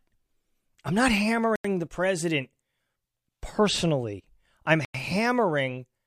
I'm not hammering the president personally. I'm hammering